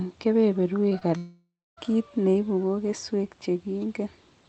kebeberuek kit neibu ko keswek chegingen